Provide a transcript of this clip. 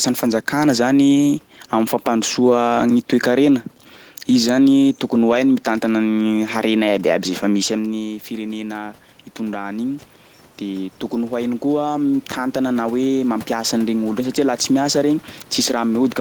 asan'ny fanjakana zany am'fampandrosoa ny toe-karena, izy zany tokony ho hainy mitantana gny harena iabiaby zay efa misy amin'ny firenena itondrÃ ny igny de tokony ho hainy koa mitantana na hoe mampiasa an'iregny olo regny satsia laha tsy miasa regny tsisy raha mihodiky